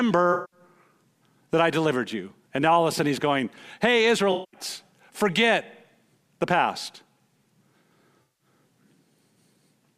remember that I delivered you. And now all of a sudden he's going, Hey, Israelites, forget the past.